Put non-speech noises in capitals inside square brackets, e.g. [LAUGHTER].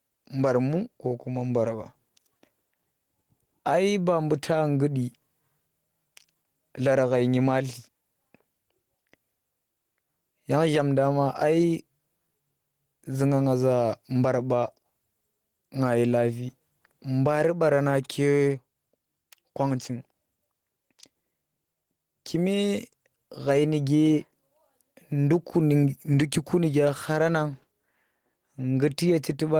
bar mu? ko [UNINTELLIGIBLE] kuma ba? ai ba buu ta nggudi lar ghau ngematli yang zhamnda ma ai zu nga nggaza mbar ba ngga yi lapi baari na ke kwanchinchin kume ghai nake nduku nu ndukiku nuge kharana ngguti ye chiti